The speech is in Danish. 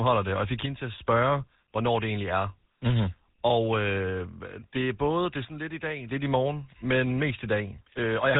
holder det. Og jeg fik hende til at spørge, hvornår det egentlig er. Mm-hmm. Og øh, det er både, det er sådan lidt i dag, lidt i morgen, men mest i dag. Øh, og jeg Så